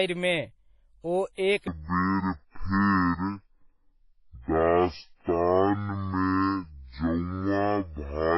ओ एक बेर फेर 'दास्तान'मे जौआँ